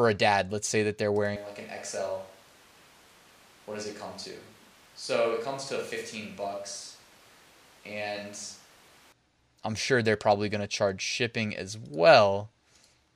a dad, let's say that they're wearing like an XL, what does it come to? So it comes to 15 bucks and I'm sure they're probably going to charge shipping as well.